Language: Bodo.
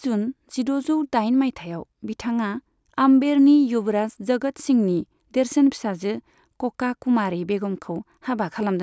जुन जिद'जौ दाइन माइथायाव, बिथाङा आम्बेरनि युबराज जगत सिंहनि देरसिन फिसाजो कका कुमारी बेगमखौ हाबा खालामदोंमोन।